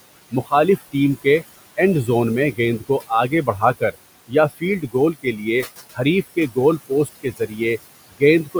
مخالف ٹیم کے end zone میں گیند کو آگے بڑھا کر یا فیلڈ گول کے لیے حریف کے گول پوسٹ کے ذریعے گیند کو